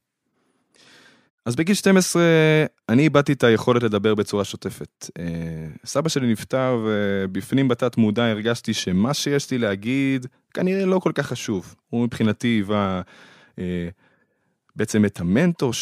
אז בגיל 12 אני איבדתי את היכולת לדבר בצורה שוטפת. אה, סבא שלי נפטר, ובפנים בתת מודע הרגשתי שמה שיש לי להגיד כנראה לא כל כך חשוב. הוא מבחינתי היווה אה, בעצם את המנטור